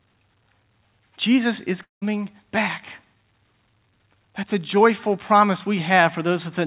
Jesus is coming back. That's a joyful promise we have for those that